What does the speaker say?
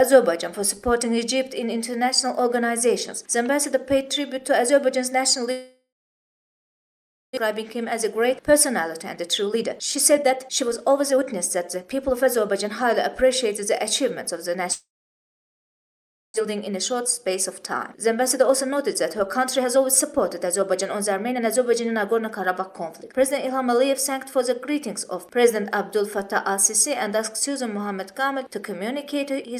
Azerbaijan for supporting Egypt in international organizations. The ambassador paid tribute to Azerbaijan's national describing him as a great personality and a true leader. She said that she was always a witness that the people of Azerbaijan highly appreciated the achievements of the national building in a short space of time. The ambassador also noted that her country has always supported Azerbaijan on the Armenian Azerbaijani Nagorno-Karabakh conflict. President Ilham Aliyev thanked for the greetings of President Abdul Fattah al-Sisi and asked Susan Mohammed Kamel to communicate his